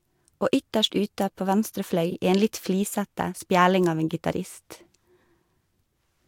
Og ytterst ute på venstre fløy en litt flisete, spjæling av en gitarist.